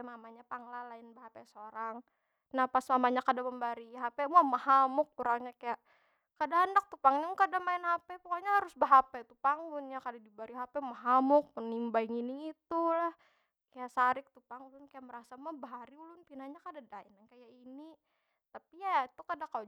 mamanya pang lah, lain behape sorang. Nah pas mamanya kada membarii hape, ma mehamuk urangnya. Kaya, kada handak tu pang ulun kada main hape. Pokonya harus behape tu pang, munnya kada dibari hape mehamuk, menimbay ngini ngitu lah. Kaya sarik tu pang. Ulun merasa kaya bahari ulun pinanya kadada ai nang kaya ini. Tapi ya itu kada kawa